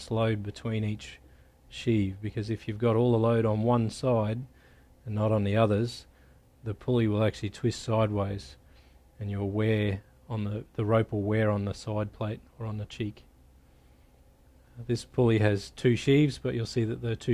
load between each sheave because if you've got all the load on one side and not on the others the pulley will actually twist sideways and you'll wear on the, the rope will wear on the side plate or on the cheek. This pulley has two sheaves, but you'll see that the two